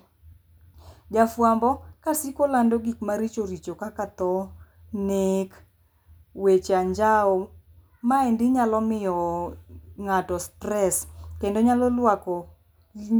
Jafwambo kasiko lando gik maricho richo kaka tho, nek, weche anjawo, maendi nyalo miyo ng'ato stress kendo nyalo rwako